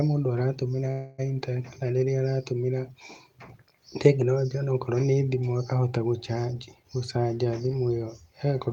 mũndũ aratũmĩra intaneti kana rĩrĩa aratũmĩra tekinoronjĩ o nakorwo nĩ thimũ akahota gũ charge. Gũcaja thimũ ĩyo ĩgakorwo